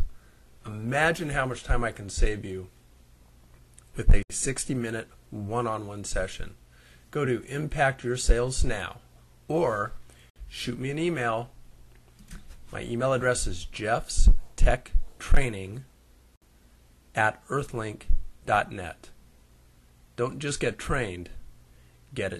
Imagine how much time I can save you with a 60 minute one on one session. Go to Impact Your Sales Now or shoot me an email. My email address is Jeff's Tech Training at earthlink.net. Don't just get trained, get